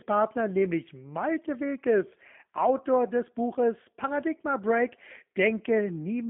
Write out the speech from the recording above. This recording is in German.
Gesprächspartner, nämlich Malte Wilkes, Autor des Buches Paradigma Break, Denke niemals